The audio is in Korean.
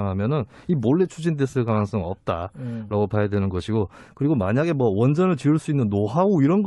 감안하면은 이 몰래 추진됐을 가능성 없다라고 음. 봐야 되는 것이고 그리고 만약에 뭐 원전을 지을 수 있는 노하우 이런